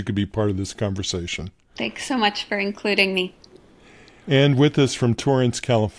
you could be part of this conversation. Thanks so much for including me. And with us from Torrance,